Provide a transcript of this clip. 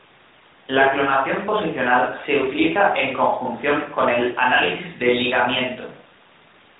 La clonación posicional se utiliza en conjunción con el análisis de ligamiento.